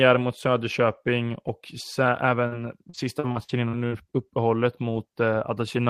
mot Söderköping och även sista matchen innan uppehållet mot eh, Adas